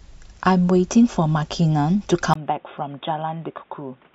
I am waiting for Makenna to come back from Jalan Lekub